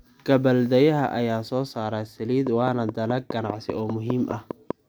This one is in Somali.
Gabbaldayaha ayaa soo saara saliid waana dalag ganacsi oo muhiim ah.